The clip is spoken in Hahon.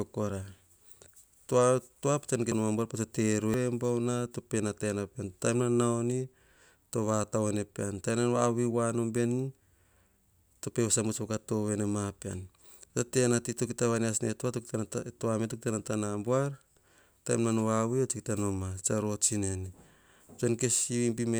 pekuara. Toa-toa pete kes pono ubar pate rue, ruem vouna topena tena pean. Taim nanao ni, tova ta vane pean, tena vavi voa nom veni, to peo samoso ga to vene ma pean. Tate nati to kita vanas ne toa to e toa me to kita na buar, taim nonao vavir, tsi te noma, tsa ro tsi nene. Tsuan kesi vi